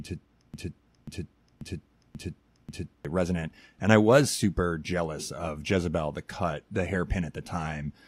resonant. And I was super jealous of Jezebel, the cut, the hairpin at the time,